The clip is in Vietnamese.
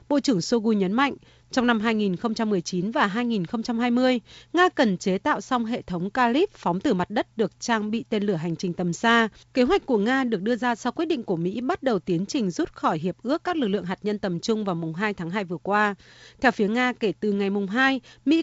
Bộ trưởng Shoigu nhấn mạnh trong năm 2019 và 2020, Nga cần chế tạo xong hệ thống Kalib phóng từ mặt đất được trang bị tên lửa hành trình tầm xa. Kế hoạch của Nga được đưa ra sau quyết định của Mỹ bắt đầu tiến trình rút khỏi hiệp ước các lực lượng hạt nhân tầm trung vào mùng 2 tháng 2 vừa qua. Theo phía Nga, kể từ ngày mùng 2, Mỹ